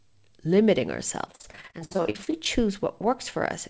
limiting ourselves. And so, if we choose what works for us,